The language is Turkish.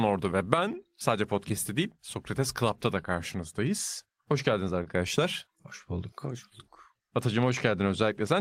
Altınordu ve ben sadece podcast'te değil Sokrates Club'da da karşınızdayız. Hoş geldiniz arkadaşlar. Hoş bulduk. Hoş bulduk. Atacığım hoş geldin özellikle sen.